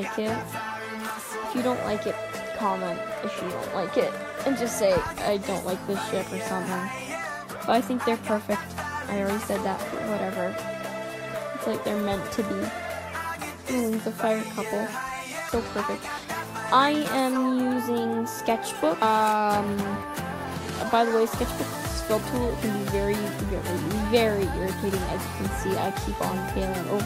like it. If you don't like it, comment if you don't like it. And just say, I don't like this ship or something. But I think they're perfect. I already said that, but whatever. It's like they're meant to be. The fire couple. so perfect. I am using Sketchbook. Um, by the way, Sketchbook spell tool can be very, very, very irritating. As you can see, I keep on failing